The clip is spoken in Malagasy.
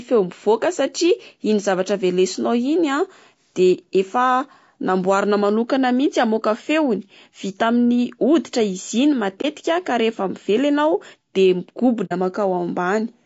feo mivôka satria iny zavatra velesinao iny a de efa namboarina manokana mihitsy amoaka feo. Vita amin'ny oditra izy iny matetika ka rehefa mively ianao de migobona makano ambany.